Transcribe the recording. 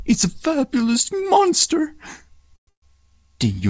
‘It’s a fabulous monster!’ the